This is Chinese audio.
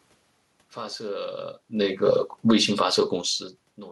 发射那个卫星发射公司弄